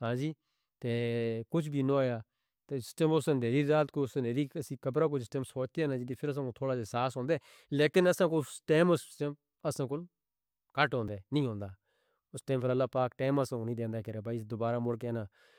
آج دی کچھ بھی نوایا، سسٹم ہو سندے ہیں، دی زاد کو سندے ہیں، کسی کبرہ کو سسٹم سوچتے ہیں، لیکن اساں کو سسٹم کٹ ہوتے ہیں۔ اس دن پر اللہ پاک ٹیم اساں کو نہیں دیتا ہے کہ دوبارہ مڑ کے